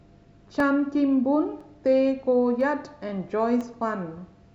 Chan Kim Boon Tay Koh Yat and Joyce Fan